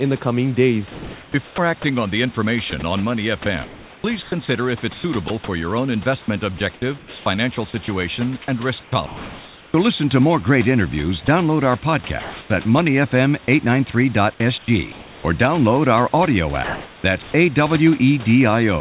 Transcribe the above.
in the coming days. Mm. Before acting on the information on Money FM, please consider if it's suitable for your own investment objectives, financial situation, and risk tolerance. To listen to more great interviews, download our podcasts at moneyfm893.sg or download our audio app. That's A W E D I